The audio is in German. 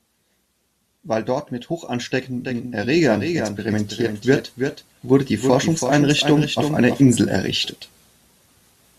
Weil dort mit hochansteckenden Erregern experimentiert wird, wurde die Forschungseinrichtung auf einer Insel errichtet.